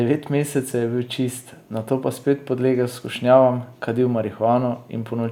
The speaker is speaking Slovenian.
Devet mesecev je bil čist, nato pa spet podlegel skušnjavam, kadil marihuano in